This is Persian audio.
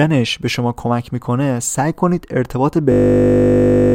بودنش به شما کمک میکنه سعی کنید ارتباط بهتر